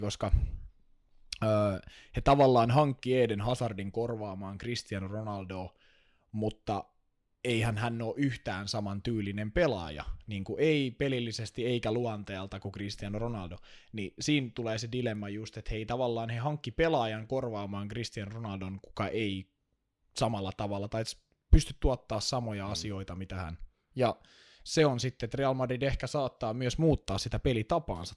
koska öö, he tavallaan hankki Eden Hazardin korvaamaan Cristiano Ronaldo, mutta eihän hän ole yhtään saman tyylinen pelaaja, niin kuin ei pelillisesti eikä luonteelta kuin Cristiano Ronaldo, niin siinä tulee se dilemma just, että hei tavallaan he hankki pelaajan korvaamaan Cristiano Ronaldon, kuka ei samalla tavalla, tai pysty tuottaa samoja mm. asioita, mitä hän. Ja se on sitten, että Real Madrid ehkä saattaa myös muuttaa sitä pelitapaansa